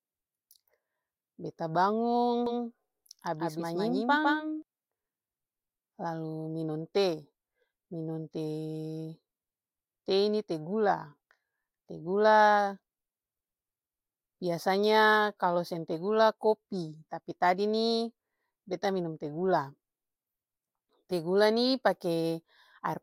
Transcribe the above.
beta bangung abis manyimpang lalu minom teh, minum teh-teh ini teh gula, teh gula biasanya kalu seng teh gula kopi tapi tadi nih beta minum teh gula, teh gula nih pake aer